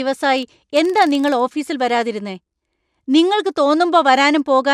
ദിവസായി എന്താ നിങ്ങൾ ഓഫീസിൽ വരാതിരുന്നെ? നിങ്ങൾക്ക് തോന്നുമ്പോ വരാനും പോകാനും